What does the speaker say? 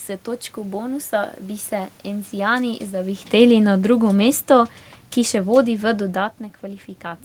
s točko bonusa bi se encijani zavihteli na drugo mesto, ki še vodi v dodatne kvalifikacije.